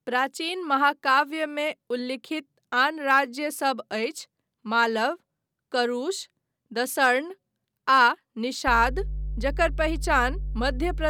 प्राचीन महाकाव्यमे उल्लिखित आन राज्यसभ अछि मालव, करुष, दसर्ण आ निषाद जकर पहिचान मध्यप्रदेशक